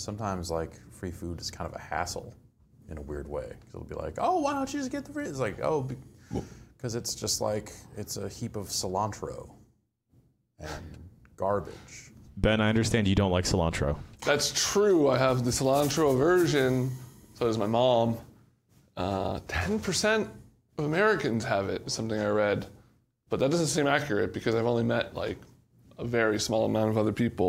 sometimes, like, free food is kind of a hassle in a weird way. Cause it'll be like, oh, why don't you just get the free? It's like, oh, because it's just like it's a heap of cilantro and garbage Ben, I understand you don't like cilantro. That's true. I have the cilantro aversion. So does my mom. Uh, 10% of Americans have it, something I read. But that doesn't seem accurate because I've only met like a very small amount of other people